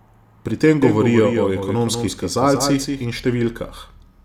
Pri tem govorijo o ekonomskih kazalcih in številkah.